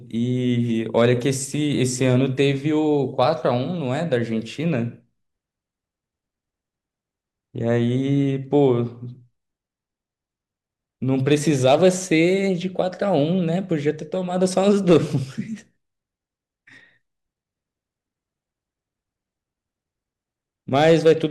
E olha que esse esse ano teve o 4 a um não é, da Argentina? E aí, pô, não precisava ser de quatro a um né? Podia ter tomado só uns dois. Mas vai tudo